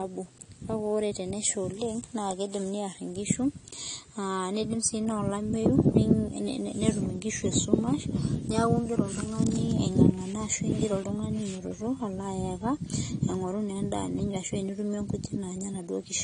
naakelotu olameyu nesapuku esumash oonkishu tenebo inooltunganak